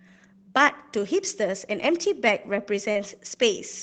but to hipsters an empty bag represents space